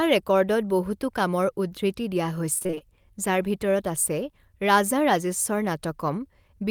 ৰেকৰ্ডত বহুতো কামৰ উদ্ধৃতি দিয়া হৈছে, যাৰ ভিতৰত আছে ৰাজাৰাজেশ্বৰ নাটকম,